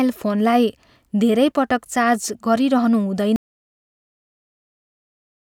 फोनलाई धेरै पटक चार्ज गरिरहनु हुँदैन